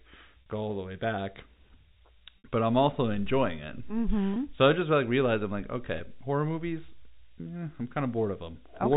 go all the way back. But I'm also enjoying it. Mm-hmm. So I just like realized I'm like, okay, horror movies, eh, I'm kind of bored of them. Okay.